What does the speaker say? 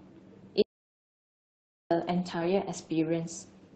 the entire experience